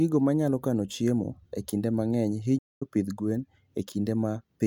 gigo manyalo kano chiemo e kinde mangeny hinyo jopidh gwen e kinde ma piny